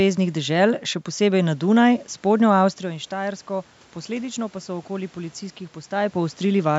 zveznih dežel, še posebej na Dunaj, Spodnjo Avstrijo in Štajersko, posledično pa so okoli policijskih postaj poostrili